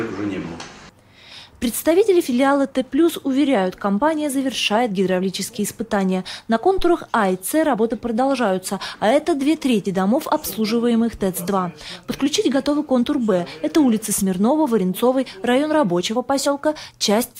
уже не было. Представители филиала Т+, уверяют, компания завершает гидравлические испытания. На контурах А и С работы продолжаются, а это две трети домов, обслуживаемых ТЭЦ-2. Подключить готовый контур Б – это улицы Смирнова, Варенцовой, район рабочего поселка, часть